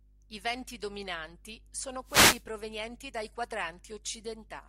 I venti dominanti sono quelli provenienti dai quadranti occidentali.